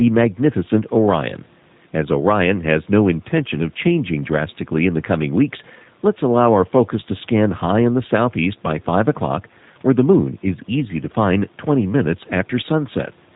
the magnificent Orion. As Orion has no intention of changing drastically in the coming weeks, let's allow our focus to scan high in the southeast by 5 o'clock, where the moon is easy to find 20 minutes after sunset.